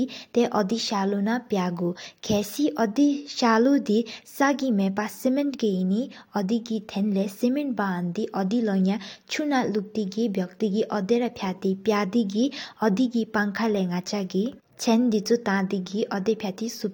ནེཀ་ཏེ་གི་ཅུ་ལུག་ཏེ་གི་ཏེ་ཨོ་དེ་ས་ལུ་ན་པ་གུ། ཁ་སི་ཨོ་དེ་ས་ལུ་དི་ས་གི་མེ་པ་སིདྷན་ཏ་གི་ཡེ་ནི། ཨོ་དེ་གི་དེན་ལ་སིདྷན་བཀ་ཧོན་དེ་ཨོ་དེ་ལོ་ཡ། ཅུ་ན་ལུག་ཏེ་བོཀ་ཏེ་གི་ཨོ་དེ་ར་ཕཏ་པེ་དེ་གི། ཨོ་དེ་གི་ཕང་ཀ་ལེ་ ནག་ཚ་གི་ཆན་དི་ཅུ། ཐང་ང་གི་ཨོ་དེ་ཕཏ་སུན་ཅུ།